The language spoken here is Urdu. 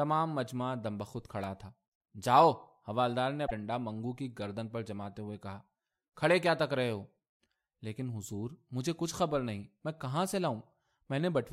تمام مجمع دم بخود کھڑا تھا جاؤ حوالدار نے ڈنڈا منگو کی گردن پر جماتے ہوئے کہا کھڑے کیا تک رہے ہو لیکن حضور مجھے کچھ خبر نہیں میں کہاں سے لاؤں میں نے بٹوے